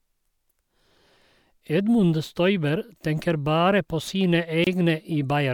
Edmund Stoiber tenker bare på sine egne i Bayern.